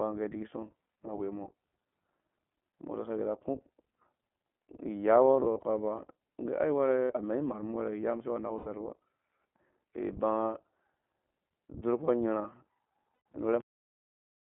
ngɛ idiki song ngawe mɔ mbɔ so sake za ku iya wɔrhuwo za ku ba ngɛ ai werhe amɛ imarh mũm wɛrɛ wu iyam siweya nakutser ba dzur kpɔ unyirha ru remha